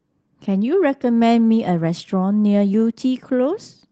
can you recommend me a restaurant near Yew Tee Close